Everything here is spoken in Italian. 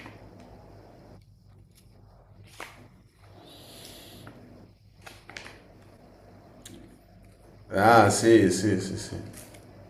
Ah, sì, sì, sì, sì.